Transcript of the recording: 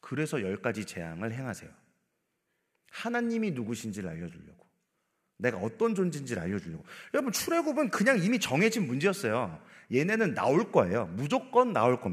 그래서 열 가지 재앙을 행하세요. 하나님이 누구신지를 알려주려고. 내가 어떤 존재인지를 알려주려고. 여러분, 출애굽은 그냥 이미 정해진 문제였어요. 얘네는 나올 거예요. 무조건 나올